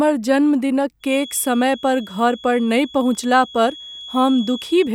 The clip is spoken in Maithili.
हमर जन्मदिनक केक समय पर घर पर नहि पहुँचला पर हम दुखी